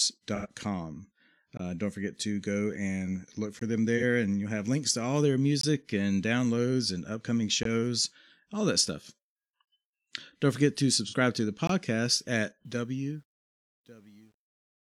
Uh, don't forget to go and look for them there, and you'll have links to all their music and downloads and upcoming shows, all that stuff. Don't forget to subscribe to the podcast at w W